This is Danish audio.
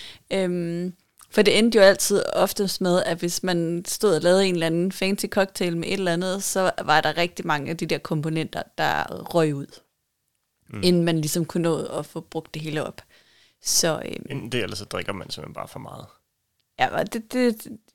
Øhm, for det endte jo altid oftest med, at hvis man stod og lavede en eller anden fancy cocktail med et eller andet, så var der rigtig mange af de der komponenter, der røg ud. Mm. Inden man ligesom kunne nå at få brugt det hele op. Så, øhm, Inden det, ellers så drikker man simpelthen bare for meget. Ja, det, det,